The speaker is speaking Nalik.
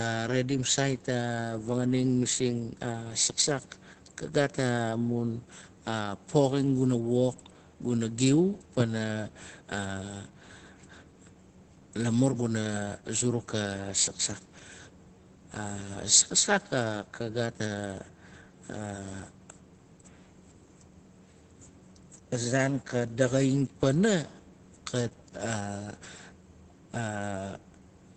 redim sait a vanganing masing a saksak. Ka gat amun poxin guna wok o guna giu lamaur guna zuruk a zakzak. A zaksak ka gaat a zaan ka daxaing pana. A-